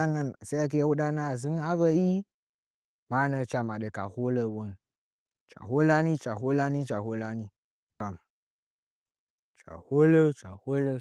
ye kekitye hudanə adən a və’i maa nə’ə hɨcha maɗə ka holowon hɨcha hollani hɨcha hollani hɨcha hollə hɨcha hollə